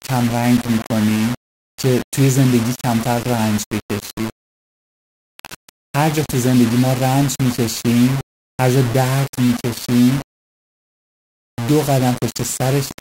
کم رنگ میکنی که توی زندگی کمتر رنج بکشی هر جا تو زندگی ما رنج میکشیم هر جا درد میکشیم دو قدم پشت سرش